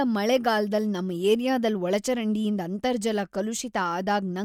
ಮಳೆಗಾಲದಲ್ ನಮ್ ಏರಿಯಾದಲ್ ಒಳಚರಂಡಿಯಿಂದ್ ಅಂತರ್ಜಲ ಕಲುಷಿತ ಆದಾಗ್